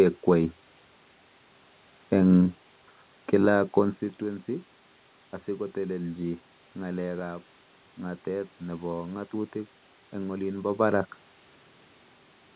kikwei en kila constituency asi kotelji ngalekab ngatutik en serkalit nebo barak